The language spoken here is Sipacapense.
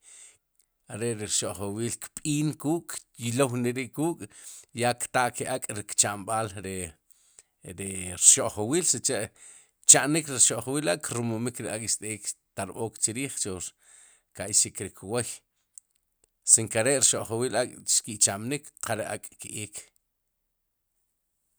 are re ri rxo'jwil, kb'in kuk', kyolneri'kuk', ya ktaa ke ak' ri rchamb'al ri rxo'jwil si cha' kchamnik ri rxo'jwil ak' krumumik ri ak' xt'ek xtarb'ook chrij chu rka'yxik ri kwoy, si nkere'rxojwil ak' xki'chamnik qa re ak'k eek.